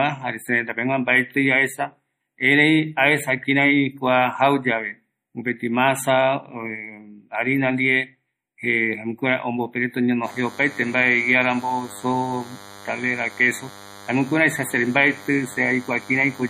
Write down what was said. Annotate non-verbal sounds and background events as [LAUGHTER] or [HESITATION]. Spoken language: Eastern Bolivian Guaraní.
jare sereta pegua mbaetii aesa, erei aesa kirai kua jau yave mopeti masa [HESITATION] harina ndie [HESITATION] jukurai ombope reta oñono je opaete mbae iarambo soo, kalera, keso jaema jukurai [NOISE] mbaeti se aikua kiraiko